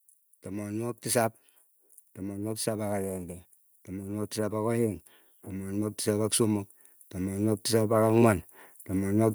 tamanwagik tisap, tamanwagik tisap ak ageng'e, tamanwagik tisap ak aeng, tamanwagik tisap ak somok, tamanwagik tisap ak angwan, tamanwagik